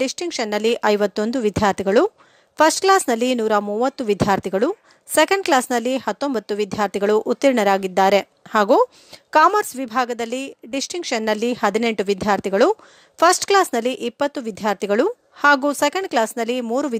ಡಿಸ್ಟಿಂಕ್ಷನ್ನಲ್ಲಿ ಐವತ್ತೊಂದು ವಿದ್ಯಾರ್ಥಿಗಳು ಫಸ್ಟ್ ಕ್ಲಾಸ್ನಲ್ಲಿ ನೂರ ಮೂವತ್ತು ವಿದ್ಯಾರ್ಥಿಗಳು ಸೆಕೆಂಡ್ ಕ್ಲಾಸ್ನಲ್ಲಿ ಹತ್ತೊಂಬತ್ತು ವಿದ್ಯಾರ್ಥಿಗಳು ಉತ್ತೀರ್ಣರಾಗಿದ್ದಾರೆ ಹಾಗೂ ಕಾಮರ್ಸ್ ವಿಭಾಗದಲ್ಲಿ ಡಿಸ್ಟಿಂಕ್ಷನ್ನಲ್ಲಿ ಹದಿನೆಂಟು ವಿದ್ಯಾರ್ಥಿಗಳು ಫಸ್ಟ್ ಕ್ಲಾಸ್ನಲ್ಲಿ ಇಪ್ಪತ್ತು ವಿದ್ಯಾರ್ಥಿಗಳು ಹಾಗೂ ಸೆಕೆಂಡ್ ಕ್ಲಾಸ್ನಲ್ಲಿ ಮೂರು